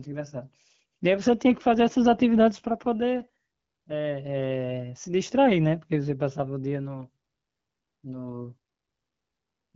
engraçado. E aí você tinha que fazer essas atividades para poder é, é, se distrair, né? Porque você passava o dia no, no,